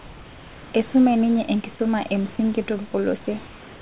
Eisume ninye enkusuma e msingi tolpolosie